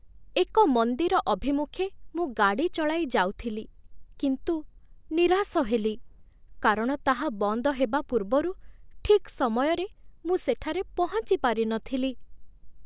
ଏକ ମନ୍ଦିର ଅଭିମୁଖେ ମୁଁ ଗାଡ଼ି ଚଳାଇ ଯାଉଥିଲି, କିନ୍ତୁ ନିରାଶ ହେଲି, କାରଣ ତାହା ବନ୍ଦ ହେବା ପୂର୍ବରୁ ଠିକ୍ ସମୟରେ ମୁଁ ସେଠାରେ ପହଞ୍ଚି ପାରିନଥିଲି।